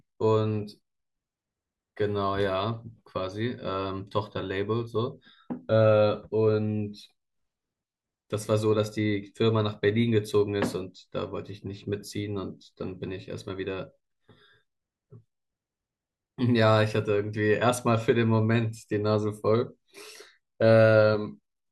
Und genau, ja, quasi, ähm, Tochterlabel so. Äh, und das war so, dass die Firma nach Berlin gezogen ist und da wollte ich nicht mitziehen und dann bin ich erstmal wieder Ja, ich hatte irgendwie erstmal für den Moment die Nase voll. Ähm,